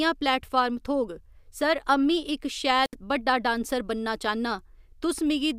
कि'यां प्लैटफार्म थ्होग सर अ'म्मी इक शैल बड्डा डांसर बनना चाह्न्नां तुस मिगी